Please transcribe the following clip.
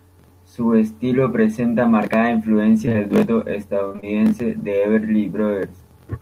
Su estilo presenta marcada influencia del dueto estadounidense "The Everly Brothers".